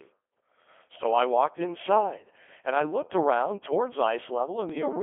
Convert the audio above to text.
So I walked inside and I looked around towards ice level, and the arena